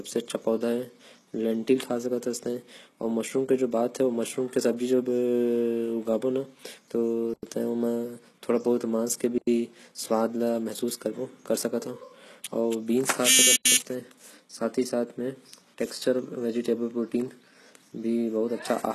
स्वाद थोड़ा सा महसूस कर सकत